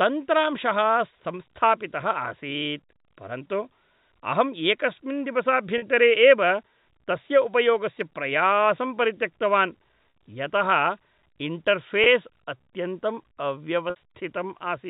तन्त्रांशः संस्थापितः आसीत् परन्तु अहम् एकस्मिन् दिवसाभ्यन्तरे एव तस्य उपयोगस्य प्रयासं परित्यक्तवान् यतः इण्टर्फ़ेस् अत्यन्तम् अव्यवस्थितम् आसीत्।